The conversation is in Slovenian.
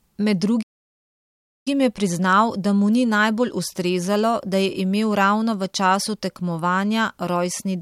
Med drugim je priznal, da mu ni najbolj ustrezalo, da je imel ravno v času tekmovanja rojstni